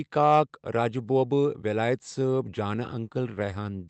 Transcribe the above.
کاک، راجہٕ بوبہٕ ،وٮ۪لایت صٲب، جانہٕ انکل ،ریٚحان